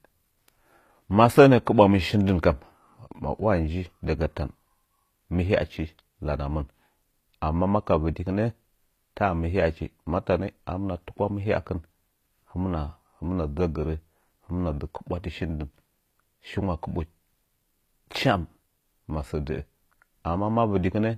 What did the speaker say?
ma səə nə'ə kɨɓwamɨn shin dɨnkam ma'wa nji dagatan mɨhyachi, lanamɨn, amma ma ka bɨ dɨkinə taa mɨhyachi, ma tan amɨtukwa mthyakɨn hɨmna hɨmna dzɨ kɨbwadɨ shin dɨn shi ngwa kɨbo cham masə də'ə amma ma vɨdɨkɨn